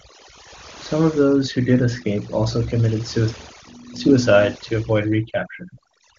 Some of those who did escape also committed suicide to avoid recapture.